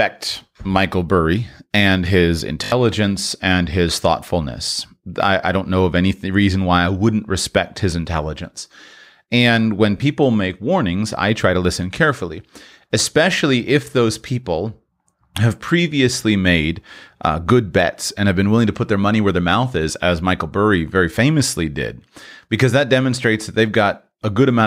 respect Michael Burry and his intelligence and his thoughtfulness. I, I don't know of any th- reason why I wouldn't respect his intelligence. And when people make warnings, I try to listen carefully, especially if those people have previously made uh, good bets and have been willing to put their money where their mouth is, as Michael Burry very famously did, because that demonstrates that they've got a good amount